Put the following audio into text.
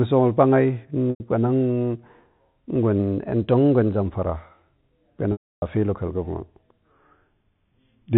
sol pang ai, hen tong nzamfara, pa̱anan safe local government,